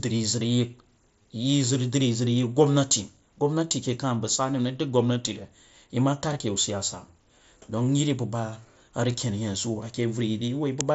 dri izəg das gwamnaty, gwamnaty re i ma kad ke yan siyasa mang dong iri buba arag ken ake auari yi ri